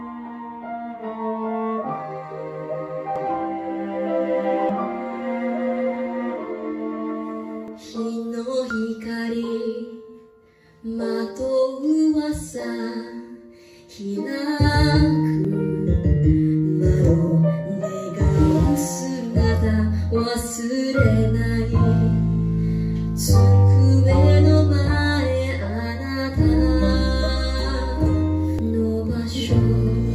まとう噂ひなくなを願う姿忘れない